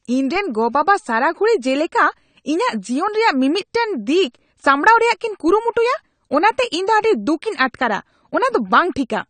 ᱤᱧᱨᱮᱱ ᱜᱚᱼᱵᱟᱵᱟ ᱥᱟᱨᱟ ᱜᱷᱩᱲᱤ ᱡᱮᱞᱮᱠᱟ ᱤᱧᱟᱜ ᱡᱤᱭᱚᱱ ᱨᱮᱭᱟᱜ ᱢᱤᱢᱤᱫᱴᱟᱝ ᱫᱤᱠ ᱥᱟᱸᱵᱲᱟᱣ ᱨᱮᱭᱟᱜ ᱠᱤᱱ ᱠᱩᱨᱩᱢᱩᱴᱩᱭᱟ ᱚᱱᱟᱛᱮ ᱤᱧ ᱫᱚ ᱟᱹᱰᱤ ᱫᱩᱠᱷᱤᱧ ᱟᱴᱠᱟᱨᱼᱟ ᱾ ᱚᱱᱟ ᱫᱚ ᱵᱟᱝ ᱴᱷᱤᱠᱼᱟ ᱾